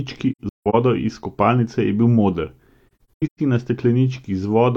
z vodo iz kopalnice je bil moder, tisti na steklenički z vodo